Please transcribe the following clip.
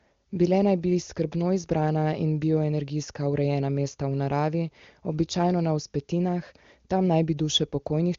Bile naj bi skrbno izbrana in bioenergijsko urejena mesta v naravi, običajno na vzpetinah, tam naj bi duše pokojnih